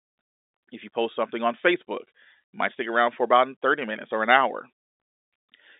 If you post something on Facebook, it might stick around for about 30 minutes or an hour.